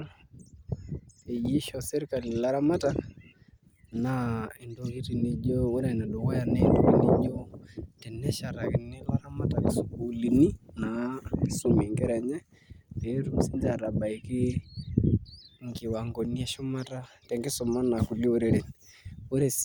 peyie isho serkali ilaramatak naa intokitin nijio ore enedukuya nentoki nijio teneshetakini ilaramatak isukulini naa pisumie inkera enye petum sinche atabaiki inkiwankoni eshumata tenkisuma anaa kulie oreren ore